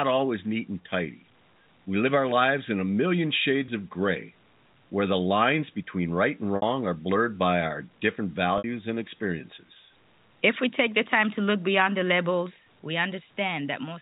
always neat and tidy. We live our lives in a million shades of gray, where the lines between right and wrong are blurred by our different values and experiences. If we take the time to look beyond the labels, we understand that most